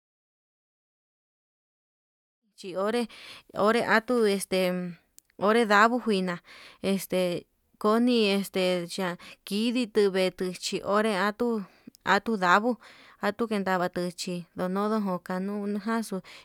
ndini ndavuu atun kendavatu nii chi onré, onre atuu este onre ndavo'o juina este koni este cha kidituu veetu chi onré atuu atuu ndavu atuu kendavatuu hí donono enda ngunaxu